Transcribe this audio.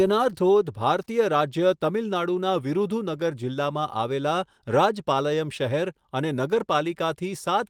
અય્યનાર ધોધ ભારતીય રાજ્ય તમિલનાડુના વિરુધુનગર જિલ્લામાં આવેલા રાજપાલયમ શહેર અને નગરપાલિકાથી 7